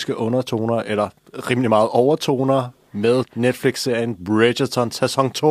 undertoner, eller rimelig meget overtoner, med Netflix-serien Bridgerton sæson 2.